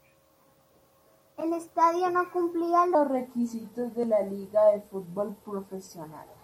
El estadio no cumplía los requisitos de la Liga de Fútbol Profesional.